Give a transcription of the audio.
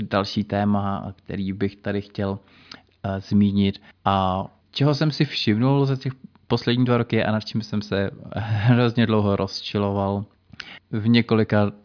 další téma, který bych tady chtěl uh, zmínit. A čeho jsem si všimnul za těch poslední dva roky a nad čím jsem se hrozně dlouho rozčiloval, v několika